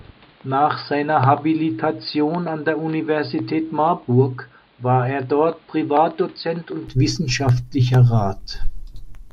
Nach seiner Habilitation an der Universität Marburg war er dort Privatdozent und Wissenschaftlicher Rat.